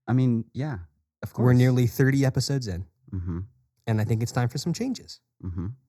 I mean, yeah, of course. We're nearly 30 episodes in, mm-hmm. and I think it's time for some changes. Mm-hmm.